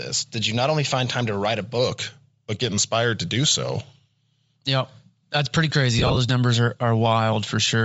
this did you not only find time to write a book, but get inspired to do so. Yeah, that's pretty crazy. All those numbers are, are wild for sure.